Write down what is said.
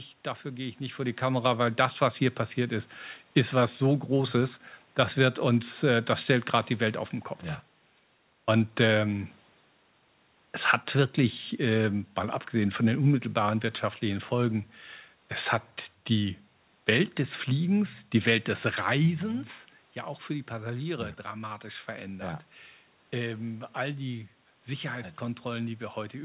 nicht, dafür gehe ich nicht vor die Kamera, weil das, was hier passiert ist, ist was so Großes, das wird uns, äh, das stellt gerade die Welt auf den Kopf. Ja. Und ähm, es hat wirklich, äh, mal abgesehen von den unmittelbaren wirtschaftlichen Folgen, es hat die Welt des Fliegens, die Welt des Reisens mhm. ja auch für die Passagiere ja. dramatisch verändert. Ja. Ähm, all die Sicherheitskontrollen, die wir heute